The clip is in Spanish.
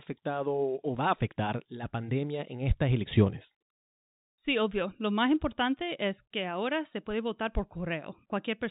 afectado o va a afectar la pandemia en estas elecciones? Sí, obvio. Lo más importante es que ahora se puede votar por correo. Cualquier